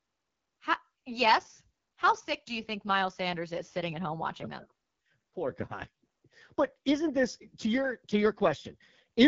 Yes. How sick do you think Miles Sanders is sitting at home watching them? Poor guy. But isn't this to your to your question?